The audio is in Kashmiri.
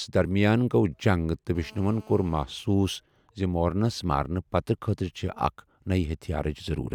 درمیان گوٚو جنگ تہٕ وشنوَن کوٚر محسوس زِ مورنَس مارنہٕ پتہٕ خٲطرٕ چھِ أکہِ نَیہِ ہتھیارٕچ ضروٗرت۔